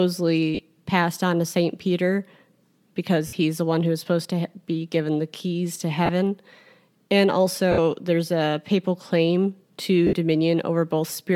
supposedly passed on to St. Peter because he's the one who is supposed to be given the keys to heaven. And also, there's a papal claim to dominion over both